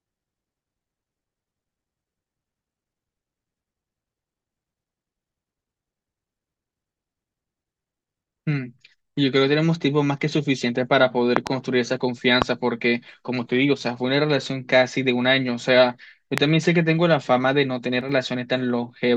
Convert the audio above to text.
Mm. Yo creo que tenemos tiempo más que suficiente para poder construir esa confianza, porque, como te digo, o sea, fue una relación casi de un año. O sea, yo también sé que tengo la fama de no tener relaciones tan longevas,